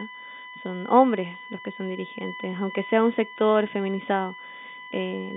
Son hombres los que son dirigentes, aunque sea un sector feminizado. Eh,